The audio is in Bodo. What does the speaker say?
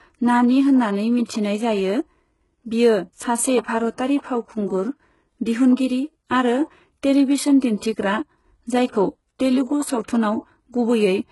नानी होन्नानै मिथिनाय जायो, बियो सासे भारतारि फावखुंगुर, दिहुनगिरि आरो टेलिभिसन दिन्थिग्रा, जायखौ तेलुगु सावथुनाव गुबैयै